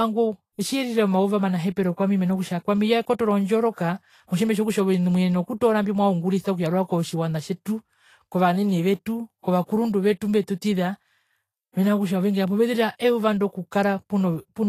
ngo otjiyerira omauva omanahepero kwami mena rokutja kwami yekotoora ondjoroka motjimbetjokutja enene muyenena okutoora mbimwaungurisa okuyarura kotjiwana tjetu kovanene vetu kovakurundu vetu mbetutiza mena rokutja ovengi vapo vezera euva ndo okukara po